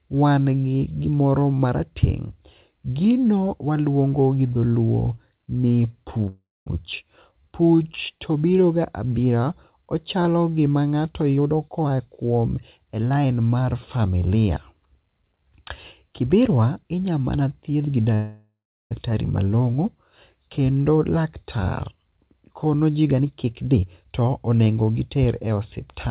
wan gi gimoro marateng'. Gino waluongo gi dholuo ni puch. Puch to biro ga abira. Ochalo gima ng'ato yudo koa kuom e lain mar familia. Kibirwa inya mana thiedh gi daktari malong'o. Kendo laktar kono ji ga ni kik di to onengo giter e osiptal.